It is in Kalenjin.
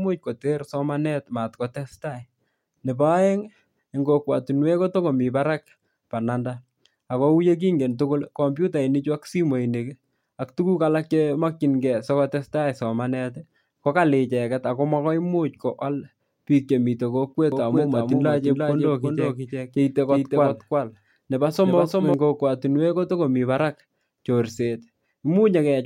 imuch koter somanet matkotestai nebo oeng' eng' kokwotinwek ko tikomi barak bananda ako uu yekingen tugul komputaini chu ak simoinik ak tukuk alak che mokchingei siko testai somanet ko kali icheget ako makoi imuuch koal biik chemiten kokwet amu matindoi chepkondok ichek cheitei kot kwal nebo somok eng' kokwotinwek kotikomi barak chorset muuch nyikechor